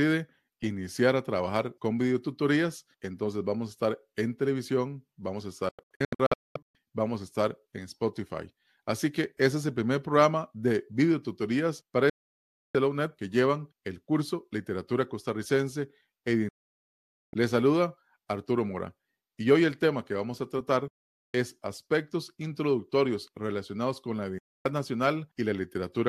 decide iniciar a trabajar con videotutorías, entonces vamos a estar en televisión, vamos a estar en radio, vamos a estar en Spotify. Así que ese es el primer programa de videotutorías para de la UNED que llevan el curso Literatura Costarricense e Identidad Les saluda Arturo Mora. Y hoy el tema que vamos a tratar es aspectos introductorios relacionados con la identidad nacional y la literatura